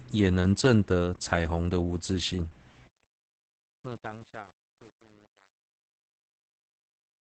也能证得彩虹的无自信。那当下就不应该对于彩虹升起